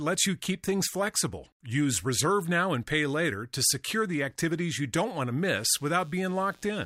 lets you keep things flexible. Use reserve now and pay later to secure the activities you don't want to miss without being locked in.